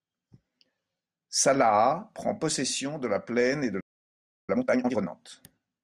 Salah prend possession de la plaine et de la montagne environnante.